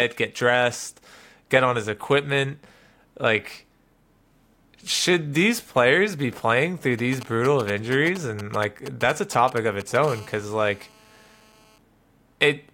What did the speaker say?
get dressed, get on his equipment. Like, should these players be playing through these brutal of injuries? And like, that's a topic of its own because like, it